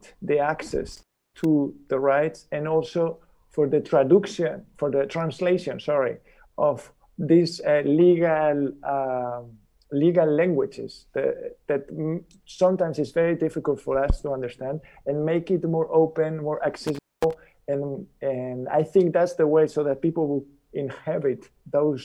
the access to the rights and also for the traduction, for the translation, sorry, of these uh, legal uh, legal languages that, that sometimes is very difficult for us to understand and make it more open, more accessible, and and I think that's the way so that people will inhabit those